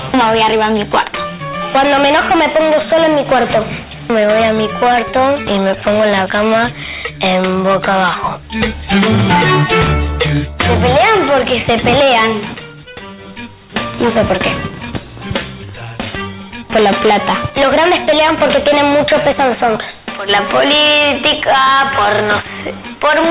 Me voy arriba a mi cuarto. Cuando me enojo me pongo sola en mi cuarto. Me voy a mi cuarto y me pongo en la cama en boca abajo. Se pelean porque se pelean. No sé por qué. Por la plata. Los grandes pelean porque tienen mucho peso en los hombros. Por la política, por no sé, por un